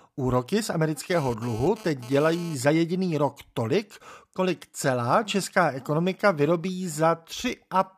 úroky z amerického dluhu teď dělají za jediný rok tolik, kolik celá česká ekonomika vyrobí za tři a